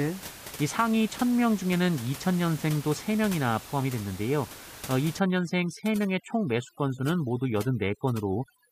예. 이 상위 1000명 중에는 2000년생도 3명이나 포함이 됐는데요. 2000년생 어, 3명의 총 매수 건수는 모두 84건으로